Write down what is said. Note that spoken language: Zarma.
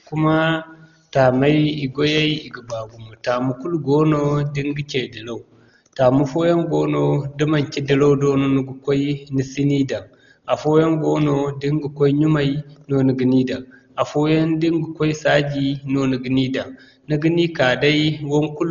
kuma taamay i gwayay i ga baa gumo. Taamu kul goono da ɲga cee diraw. Taamu fooyaŋ goono, da manci diraw do no ni ga koy, ni si ni daŋ. Afooyaŋ goono, da ni ga koy ɲumay no ni ga ni daŋ afooyaŋ da ni ga koy saaji no ni ga ni daŋ. Ni ga ni ka day wonkulu